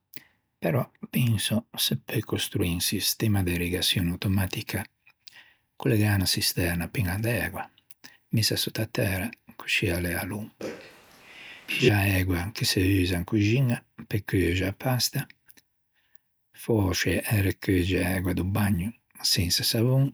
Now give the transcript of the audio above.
però penso se peu costruî un sistema de irrigaçion automatica, collegâ unna çisterna piña d'ægua missa sott'a-a tæra coscì a l'é à l'ombra. Piggiâ l'ægua ch'a se usa in coxiña pe cheuxe a pasta. Fòsce arrecheugge a ægua do bagno, ma sensa savon,